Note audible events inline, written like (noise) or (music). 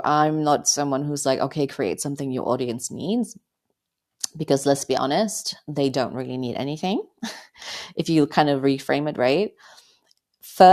i'm not someone who's like okay create something your audience needs because let's be honest they don't really need anything (laughs) if you kind of reframe it right